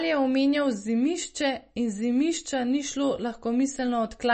je omenjal Zimišče in Zimišča ni šlo lahkomiselno